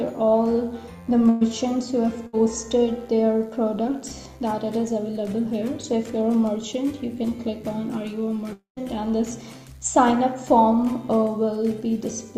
where all the merchants who have posted their products that it is available here. So if you're a merchant, you can click on are you a merchant and this sign up form uh, will be displayed.